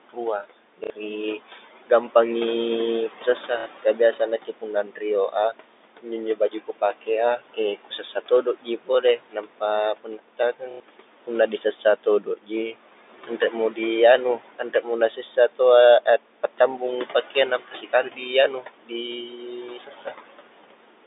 rua, jari gampangi ku sassa ka biasa nakke punna nrio a, injo-njo baju kupake a ku sassa todo ji pole nampa punna ta kan punna di sassa todo ji anremo di anu anremo nasessa taua attambung pakean nampa sikali dianu di sassa.